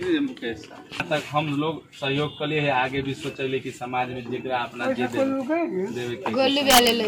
तक हम लोग सहयोग के लिए आगे भी सोचे कि समाज में जरा अपना दे देवे ले ले